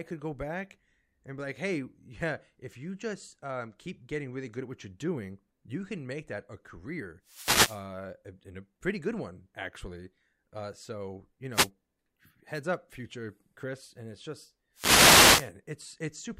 could go back and be like, hey, yeah, if you just um, keep getting really good at what you're doing, you can make that a career, uh, and a pretty good one actually. Uh, so you know, heads up, future Chris, and it's just, man, it's it's super